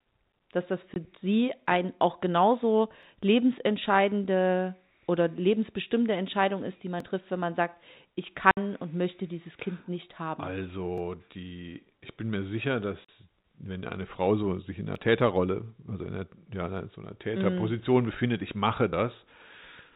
Dass das für sie ein auch genauso lebensentscheidende oder lebensbestimmte Entscheidung ist, die man trifft, wenn man sagt, ich kann und möchte dieses Kind nicht haben. Also die, ich bin mir sicher, dass wenn eine Frau so sich in einer Täterrolle, also in der, ja, so einer Täterposition mm. befindet, ich mache das,